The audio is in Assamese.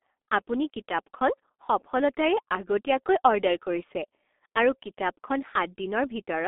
আপুনি কিতাপখন সফলতাৰে আগতীয়াকৈ অৰ্ডাৰ কৰিছে আৰু কিতাপখন সাত দিনৰ ভিতৰত